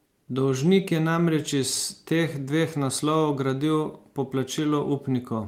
Dolžnik je namreč iz teh dveh naslovov gradil poplačilo upnikov.